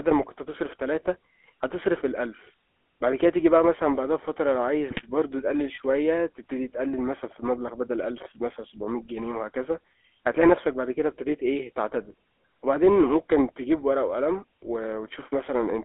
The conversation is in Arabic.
ما كنت تصرف ثلاثه هتصرف الالف بعد كده تيجي بقى مثلا بعدها بفتره لو عايز برضو تقلل شويه تبتدي تقلل مثلا في المبلغ بدل 1000 مثلا 700 جنيه وهكذا هتلاقي نفسك بعد كده ابتديت ايه تعتدل وبعدين ممكن تجيب ورقه وقلم و- وتشوف مثلا